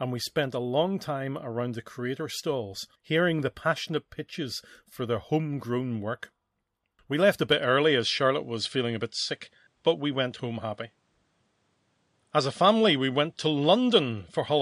and we spent a long time around the creator stalls, hearing the passionate pitches for their homegrown work. We left a bit early as Charlotte was feeling a bit sick, but we went home happy. As a family, we went to London for